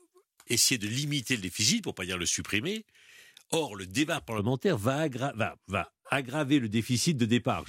essayer de limiter le déficit, pour pas dire le supprimer. Or, le débat parlementaire va, va, va aggraver le déficit de départ,